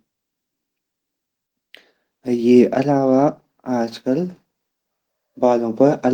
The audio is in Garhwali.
अर येगा आलावा आजकल बालू मा